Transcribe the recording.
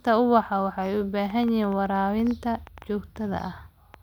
ubaxa waxay u baahan yihiin waraabinta joogtada ah.